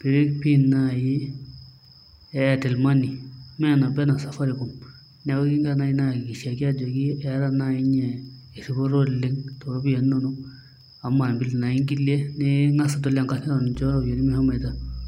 pin airtel money me nabo ana airtel money neaku kingira nai ina aikikishaki ajoki eeta nai ena eeta nai nye eripoto oleng toropiyani inonok amu mara mbili na ingilieningasa adol enkarna atan ituncho ropiyani meshomoita.